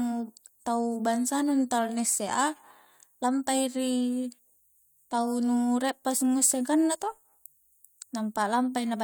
nu tau bangsa nu tala na issea lampai ri tau nu rie pangussengang na toh nampa lampa na